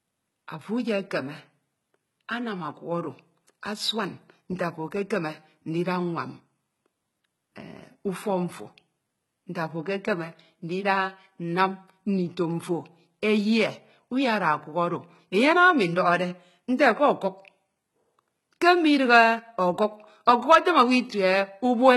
ofo uyekeme anam ọkuk oro asuan nfe afo eyekeme ndida ñwam ndito mfo eyie, uyeda ọkuk oro, enye anam ami udikhode nte ke ọkuk ke unidighe ọkuk. Ọkuk efem owu itie ubuene